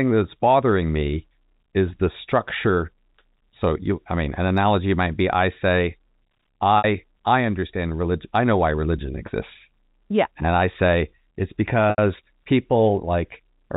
thing that's bothering me is the structure. So, you, I mean, an analogy might be I say, I I understand religion. I know why religion exists. Yeah. And I say it's because people like are